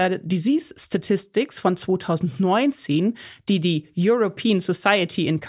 Disease Statistics von 2019, die die European Society in